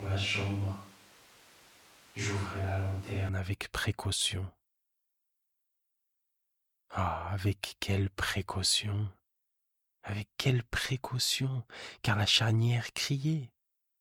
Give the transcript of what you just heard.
la chambre, j'ouvrais la lanterne avec précaution. Ah, avec quelle précaution Avec quelle précaution Car la charnière criait.